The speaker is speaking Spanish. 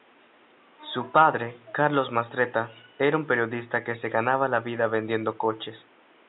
Su padre, Carlos Mastretta, era un periodista que se ganaba la vida vendiendo coches.